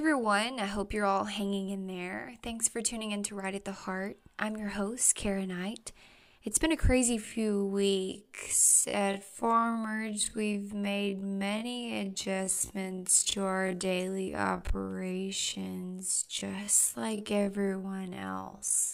everyone, I hope you're all hanging in there. Thanks for tuning in to Right at the Heart. I'm your host, Kara Knight. It's been a crazy few weeks. At Farmers, we've made many adjustments to our daily operations, just like everyone else.